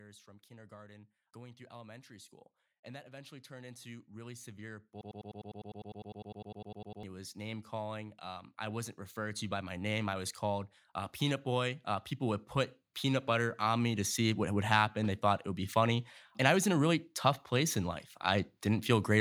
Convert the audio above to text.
years from kindergarten going through elementary school. And that eventually turned into really severe bullying. it was name calling. Um, I wasn't referred to by my name. I was called uh, Peanut Boy. Uh, people would put peanut butter on me to see what would happen. They thought it would be funny. And I was in a really tough place in life. I didn't feel great